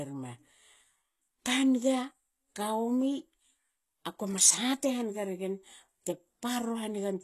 erme. kaniga ka womi akue mas hati haniga regen bte parro hanigantuin